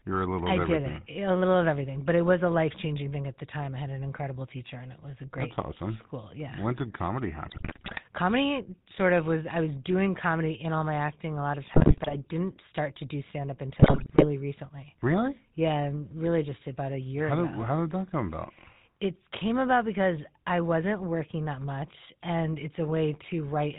you're a little. I everything. did it. A little of everything, but it was a life changing thing at the time. I had an incredible teacher, and it was a great. That's awesome. School, yeah. When did comedy happen? Comedy sort of was. I was doing comedy in all my acting a lot of times, but I didn't start to do stand up until really recently. Really? Yeah, really, just about a year. How ago. Did, how did that come about? It came about because I wasn't working that much, and it's a way to write